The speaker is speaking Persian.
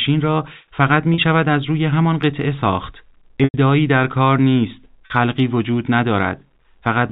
را فقط می شود از روی همان قطعه ساخت. ابداعی در کار نیست، خلقی وجود ندارد. فقط